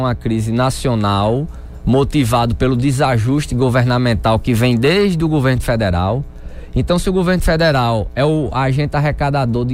uma crise nacional, motivado pelo desajuste governamental que vem desde o governo federal. Então, se o governo federal é o agente arrecadador de